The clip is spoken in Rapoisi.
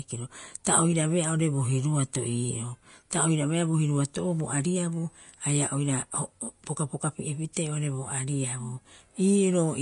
boikiro, ta oirabeea oo'ore bo hiruato ii'oo. Ta oirabeea bo hiruato'oo bo aribuu haia oira pokapokapi'epitee oo'ore bo ariabuu. Iiroo-